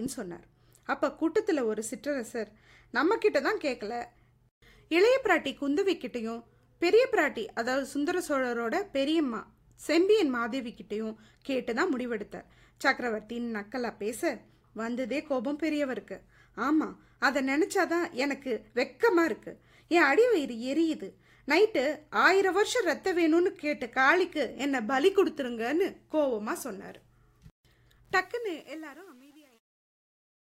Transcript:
சொன்னார் அப்போ கூட்டத்தில் ஒரு சிற்றரசர் நம்மக்கிட்ட தான் கேட்கல இளைய பிராட்டி குந்தவி பெரிய பிராட்டி அதாவது சுந்தர சோழரோட பெரியம்மா செம்பியன் மாதேவி கேட்டு தான் முடிவெடுத்தார் சக்கரவர்த்தின்னு நக்கலாக பேச வந்ததே கோபம் பெரியவருக்கு ஆமாம் அதை நினச்சாதான் எனக்கு வெக்கமாக இருக்குது என் அடிவயிறு எரியுது நைட்டு ஆயிரம் வருஷம் ரத்த வேணும்னு கேட்ட காளிக்கு என்னை பலி கொடுத்துருங்கன்னு கோபமாக சொன்னார் டக்குன்னு எல்லாரும் அமைதியாயிட்டாங்க